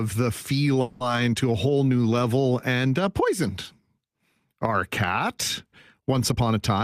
the feline to a whole new level and uh, poisoned our cat. Once upon a time,